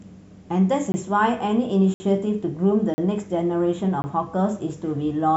and that is why any initiative to groom the next generation of hawkers is to be